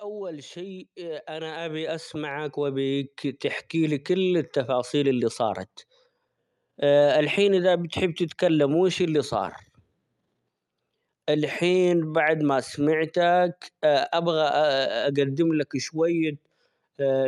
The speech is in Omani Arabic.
أول شيء أنا أبي أسمعك وأبيك تحكي لي كل التفاصيل اللي صارت اه الحين إذا بتحب تتكلم وإيش اللي صار؟ الحين بعد ما سمعتك أبغى أقدم لك شوية